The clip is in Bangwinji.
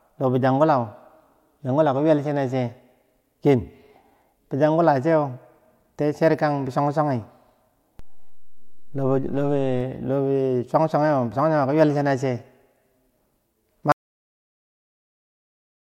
loh bi swagkulah swagkulah ki ywelche na cheh keb bi swagkulah chew tai cherkang bi chogchoge lon bilohbi swagswagiyoh kiywel che na cher